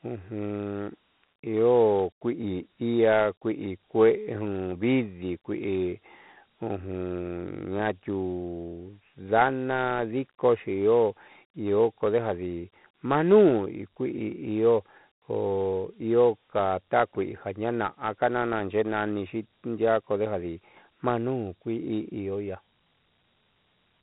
io kui'i i'ia kui'ividi kui'iñaatiuu daana dikoxi i'o io kodejadi maa nuun kui'i i'o koii'oka taj kui'ija na'ana naaxe'e naanixi maa nuun kui'i io i'ia